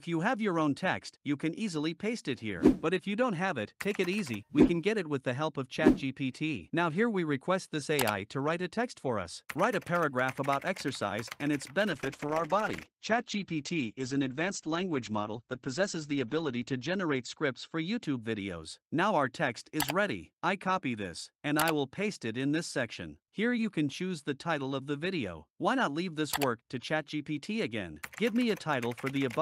you have your own text, you can easily paste it here. But if you don't have it, take it easy, we can get it with the help of ChatGPT. Now here we request this AI to write a text for us. Write a paragraph about exercise and its benefit for our body. ChatGPT is an advanced language model that possesses the ability to generate scripts for YouTube videos. Now our text is ready. I copy this, and I will paste it in this section. Here you can choose the title of the video. Why not leave this work to ChatGPT again? Give me a title for the above